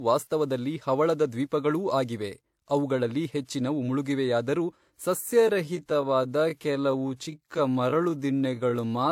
ವಾಸ್ತವದಲ್ಲಿ ಹವಳದದ್ವೀಪಗಳೂ ಆಗಿವೆ, ಅವುಗಳಲ್ಲಿ ಹೆಚ್ಚಿನವು ಮುಳುಗಿವೆಯಾದರೂ, ಸಸ್ಯರಹಿತವಾದ ಕೆಲವು ಚಿಕ್ಕ ಮರಳುದಿಣ್ಣೆಗಳು